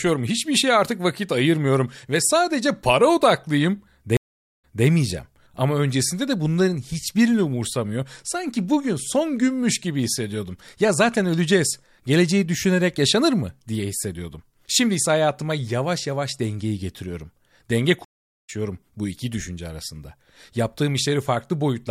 Hiçbir şeye artık vakit ayırmıyorum ve sadece para odaklıyım demeyeceğim. Ama öncesinde de bunların hiçbirini umursamıyor. Sanki bugün son günmüş gibi hissediyordum. Ya zaten öleceğiz. Geleceği düşünerek yaşanır mı diye hissediyordum. Şimdi ise hayatıma yavaş yavaş dengeyi getiriyorum. Denge başlıyorum bu iki düşünce arasında. Yaptığım işleri farklı